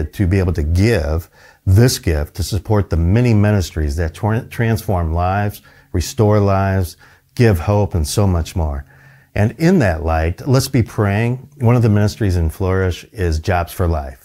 to be able to give this gift to support the many ministries that tra- transform lives, restore lives, give hope, and so much more. And in that light, let's be praying. One of the ministries in Flourish is Jobs for Life.